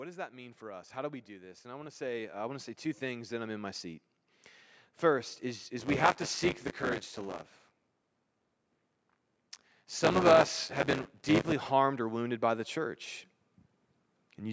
does that mean for us? How do we do this? And I want to say I want to say two things. Then I'm in my seat. First is is we have to seek the courage to love. Some of us have been deeply harmed or wounded by the church, and you